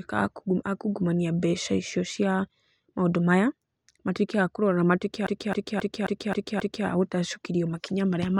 a kungumania mbeca icio cia maũndũ maya, matuĩke a kũrora, matuĩke a gũtacũkĩrio makinya marĩa